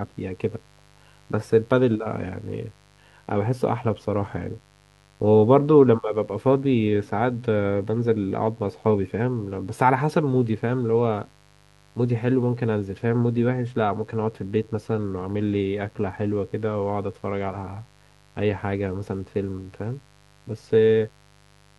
فيها كده بس البادل لأ يعني أنا بحسه أحلى بصراحة يعني وبرضه لما ببقى فاضي ساعات آه، بنزل أقعد مع أصحابي فاهم بس على حسب مودي فاهم اللي هو مودي حلو ممكن انزل فاهم مودي وحش لا ممكن اقعد في البيت مثلا واعمل لي اكله حلوه كده واقعد اتفرج على اي حاجه مثلا فيلم فاهم بس آه،